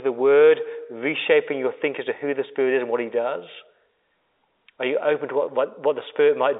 the word, reshaping your thinking as to who the Spirit is and what He does? Are you open to what, what, what the Spirit might